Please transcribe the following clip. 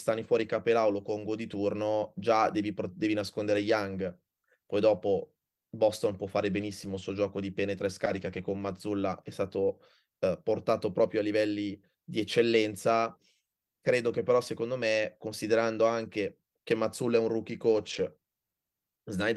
stani fuori Capelao o Congo di turno, già devi, devi nascondere Young, poi dopo Boston può fare benissimo il suo gioco di penetra e scarica che con Mazzulla è stato eh, portato proprio a livelli di eccellenza Credo che però, secondo me, considerando anche che Mazzulla è un rookie coach, Snyder